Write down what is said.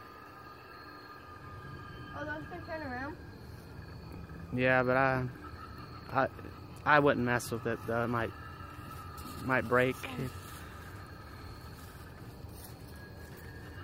Oh, those can turn around? Yeah, but I, I, I wouldn't mess with it though. It might, might break.